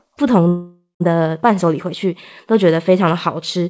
不同的伴手礼回去都觉得非常的好吃，